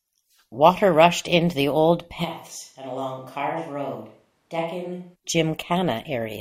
Water rushed into the old 'Peths' and along Karve Road, Deccan Gymkhana areas.